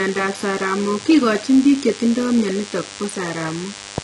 myondo ab saramok kigochin biik che tindo myonitok bo saramok